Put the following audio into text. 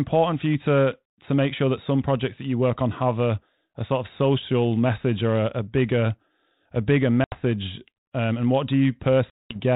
important for you to to make sure that some projects that you work on have a, a sort of social message or a, a bigger a bigger message? Um, and what do you personally get